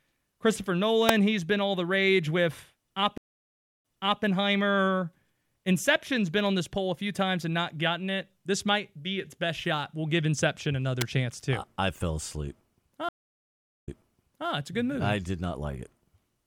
Christopher Nolan? He's been all the rage with Oppenheimer. Inception's been on this poll a few times and not gotten it. This might be its best shot. We'll give Inception another chance too. I, I fell asleep. Ah, it's a good movie. I did not like it.